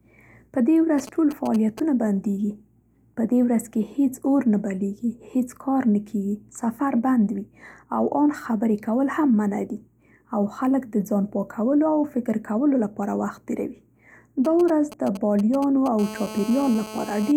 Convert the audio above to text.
په دې ورځ ټول فعالیتونه بندیږي، په دې ورځ کې هیڅ اور نه بلیږي، هیڅ کار نه کیږي، سفر بند وي، او آن خبرې کول هم منع دي او خلک د ځان پاکولو او فکر کولو لپاره وخت تیروي. دا ورځ د بالیانو او چاپېریال لپاره